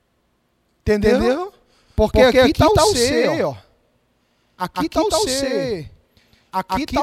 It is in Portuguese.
Entendeu? Porque aqui está o C, ó. Aqui está o C. Aqui